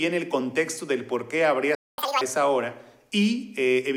bien el contexto del por qué habría salido a esa hora y eh,